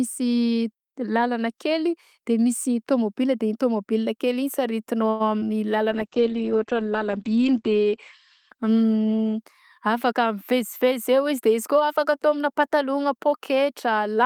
misy lalana kely de misy tômôbil de igny tômôbil kely igny zany saritinao amin'iny lalagna kely igny ôtran lalamby igny de m afaka mivezivezy eo izy de izy kôa afaka atao aminà patalôn na pôketra